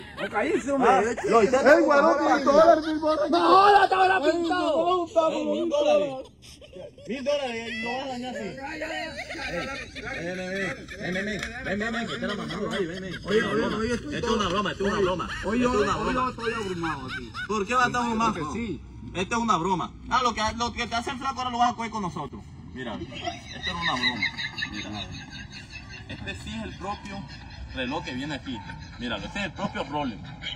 ah, ah, pintado! dólares! Mil dólares, vas a así. ven, ven, ven, ven, ven, ven, esto es una broma, esto es una broma. Oye, estoy abrumado aquí. ¿Por qué vas a estar Porque sí. Esto es una broma. Ah, lo que, lo que te hace el flaco lo vas a coger con nosotros. Mira, esto es una broma. Este sí es el propio reloj que viene aquí. Míralo, este es el propio Rolex.